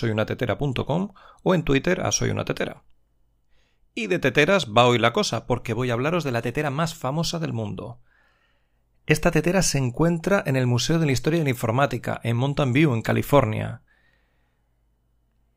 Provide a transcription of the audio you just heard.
soyunatetera.com o en Twitter a soyunatetera. Y de teteras va hoy la cosa, porque voy a hablaros de la tetera más famosa del mundo. Esta tetera se encuentra en el Museo de la Historia de la Informática, en Mountain View, en California.